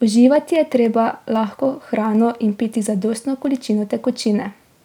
Uživati je treba lahko hrano in piti zadostno količino tekočine.